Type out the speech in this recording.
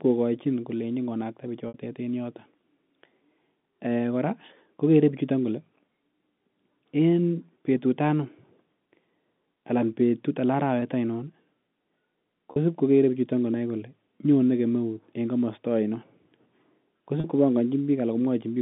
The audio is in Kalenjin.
kokachin konakta bichutet en yoto. Eh kora kokere bichuton kole en betut anum anan arawet ainon ih kosibkokere konai bichuton kole nyone kemeut en komosto ainon. Kosibkobanganchin bik kole